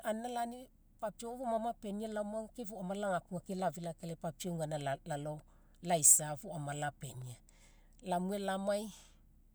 anina lani papiau ao foma mapenia laoma auga ke foma lagakuga ke lakailai papiau gaina lalao laisa foama lapenia. Lamue lamai